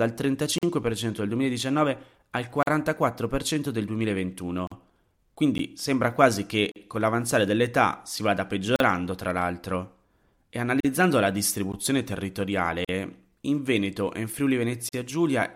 dal 35% del 2019 al 44% del 2021 quindi sembra quasi che con l'avanzare dell'età si vada peggiorando, tra l'altro. E analizzando la distribuzione territoriale, in Veneto e in Friuli Venezia Giulia i